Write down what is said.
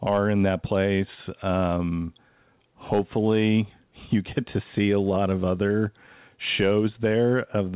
are in that place. Um, hopefully, you get to see a lot of other shows there of the